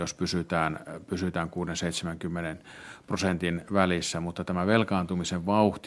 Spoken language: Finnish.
jos pysytään, pysytään 6-70 prosentin välissä, mutta tämä velkaantumisen vauhti